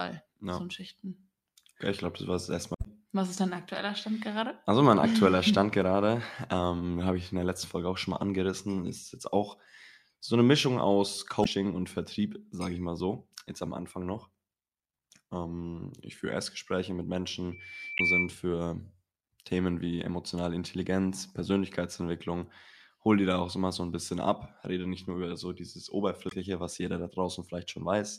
Fall. Ja. So ein Schichten. Okay, ich glaube, das war es erstmal Was ist dein aktueller Stand gerade? Also mein aktueller Stand gerade, ähm, habe ich in der letzten Folge auch schon mal angerissen, ist jetzt auch so eine Mischung aus Coaching und Vertrieb, sage ich mal so, jetzt am Anfang noch. Ähm, ich führe Erstgespräche mit Menschen, sind für Themen wie emotionale Intelligenz, Persönlichkeitsentwicklung. Hol die da auch mal so ein bisschen ab. Rede nicht nur über so dieses Oberflächliche, was jeder da draußen vielleicht schon weiß,